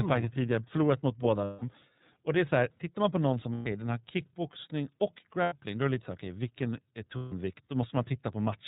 fighter tidigare, förlorat mot båda Och det är så här, tittar man på någon som, okej, okay, den har kickboxning och grappling, då är det lite så här, okej, okay, vilken är tonvikt? Då måste man titta på matchen,